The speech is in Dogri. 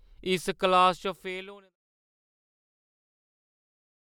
इस क्लासा च फेल होने दा बिचार मिगी डराई दिंदा ऐ।